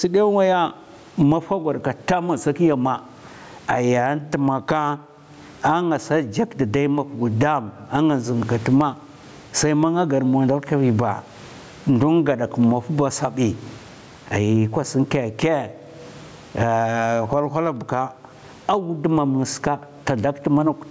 ɗèu ngaya mafa gwad kata a matsakiya ma, ay ant maka a ngasa jakd dai maf gudam a nga ɗznga kat ma sai man nga gad mwadal kabi ba ndon gadak mu maf ba asa bi, ay nkwas kèkè ahh nhwal hwala bka a wud mam ngsa ka ta zlak ta manok